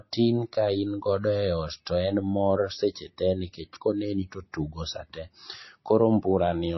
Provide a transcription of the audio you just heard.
matin ka ingodo e ot to en mor sechete, nikech koneni to tugo sate. Koro mburani